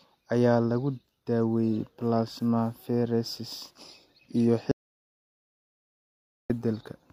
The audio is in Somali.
ayaa lagu daweeyay plasmapheresis iyo beddelka.